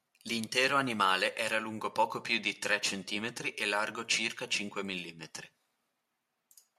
L'intero animale era lungo poco più di tre centimetri e largo circa cinque millimetri.